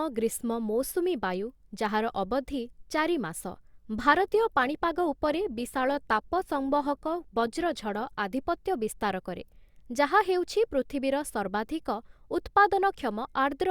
ଗ୍ରୀଷ୍ମ ମୌସୁମୀ ବାୟୁ, ଯାହାର ଅବଧି ଚାରି ମାସ, ଭାରତୀୟ ପାଣିପାଗ ଉପରେ ବିଶାଳ ତାପ ସଂବହକ ବଜ୍ରଝଡ଼ ଆଧିପତ୍ୟ ବିସ୍ତାର କରେ, ଯାହା ହେଉଛି ପୃଥିବୀର ସର୍ବାଧିକ ଉତ୍ପାଦନକ୍ଷମ ଆର୍ଦ୍ର